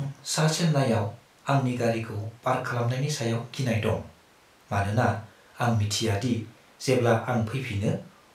सा-चेन्नाईयाव आंनि गारिखौ पार्क खालामनायनि सायाव गिनाय दं, मानोना आं मिथिया दि जेब्ला आं फैफिनो